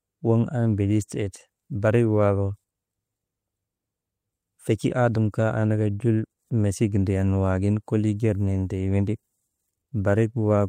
waŋ an mbidistee ti, barik waagu feki aadam kaa an mesik ndriyan kolii waagin ger nindrii windri, barik waagu